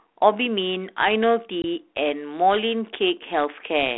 Obimin Ionil T and Molnylcke Health Care